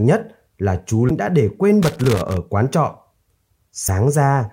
nhất là chú đã để quên bật lửa ở quán trọ. Sáng ra,